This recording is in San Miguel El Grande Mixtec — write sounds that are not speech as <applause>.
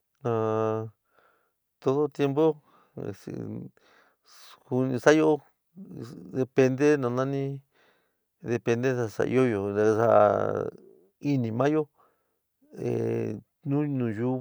Todo tiempu <unintelligible> sa'ayo depende nanani depende nasa ɨóyo <unintelligible> ɨni maáyo ehh nu nayú